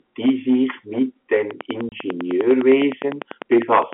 die sich mit dem Ingenieurwesen befassen.